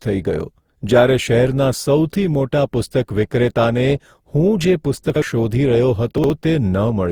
થઈ ગયો જ્યારે શહેરના સૌથી મોટા પુસ્તક વિક્રેતાને હું જે પુસ્તક શોધી રહ્યો હતો તે ન મળ્યું.